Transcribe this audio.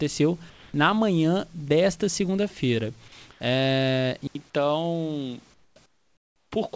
aconteceu na manhã desta segunda-feira. É, então, por conta